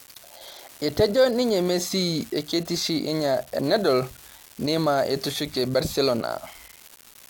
Etejo ninye Messi keitishi enye enedol Neima etushuke Barcelon